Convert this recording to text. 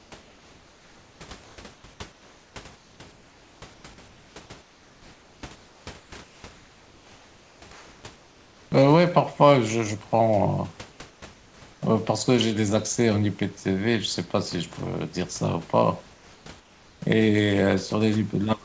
euh, ouais, parfois, je, je prends, euh, euh, parce que j'ai des accès en IPTV, je sais pas si je peux dire ça ou pas. Et euh, sur les IP de la